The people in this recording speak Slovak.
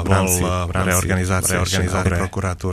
bol e, v rámci reorganizácie ešte na okresnej prokuratúre